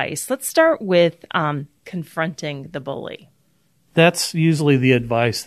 Let's start with um, confronting the bully. That's usually the advice